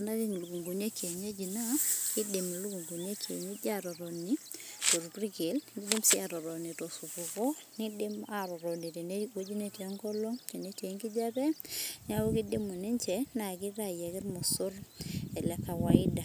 ilukunguni e kienyeji naa kiidim ilukungunu e kienyeji aatotoni torpurkel niidim sii aatotoni tosupuko, niidim aatotoni tewueji netii enkolong', tenetii enkijiape neeku kidimu ninche naa kitau ake irmosorr